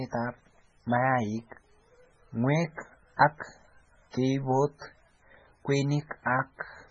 mayaik, ngwek ak keibot kweinik ak